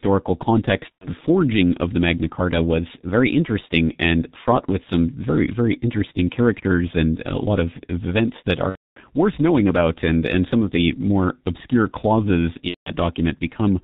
historical context the forging of the Magna Carta was very interesting and fraught with some very, very interesting characters and a lot of events that are worth knowing about. And, and some of the more obscure clauses in document become